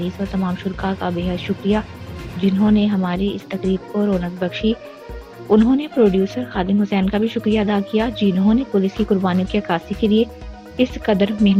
और तमाम शुरा का बेहद शुक्रिया जिन्होंने हमारी इस तकरीब को रौनक बख्शी उन्होंने प्रोड्यूसर खालिद हुसैन का भी शुक्रिया अदा किया जिन्होंने पुलिस की कुर्बानी की अक्सी के लिए इस कदर मेहनत